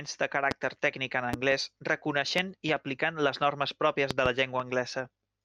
de caràcter tècnic en anglés reconeixent i aplicant les normes pròpies de la llengua anglesa.